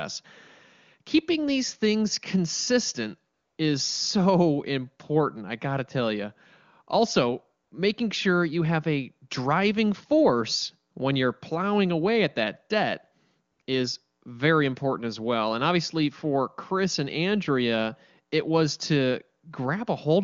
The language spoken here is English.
keeping these things consistent is so important, I gotta tell you. Also, making sure you have a driving force when you're plowing away at that debt is very important as well. And obviously, for Chris and Andrea, it was to grab a hold